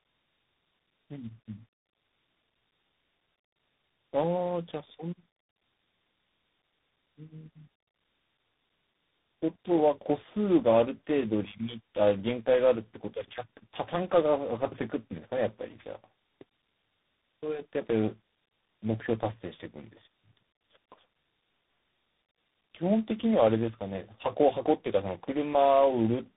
うんうん。ああ、じゃあ、そんうんことは、個数がある程度リミッター、限界があるってことは、客た単価が上がっていくっていうんですかね、やっぱり。じゃあ、そうやってやっぱり目標達成していくんですよね。基本的にはあれですかね、箱、箱っていうか、その車を売るっ